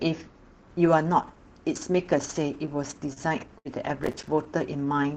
if you are not its makers say it was designed with the average voter in mind